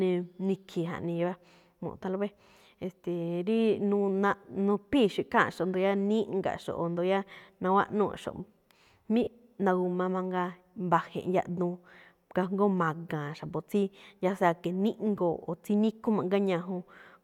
nikhi̱i̱ jaꞌnii rá, mu̱ꞌthánlóꞌ phée, e̱ste̱e̱ rí nu- naꞌ-nuphíi kháanꞌxo̱ꞌ ndu̱ya̱á níꞌnga̱ꞌxo̱ꞌ, o̱ ndóo yáá nawáꞌnúuꞌxo̱ꞌ. Míꞌ, na̱gu̱ma mangaa mba̱je̱ꞌ yaꞌduun, kajngó ma̱ga̱a̱n xa̱bo̱ tsí, ya sea que níꞌngo̱o̱ o tsí níkhú ma̱ꞌgáñajun,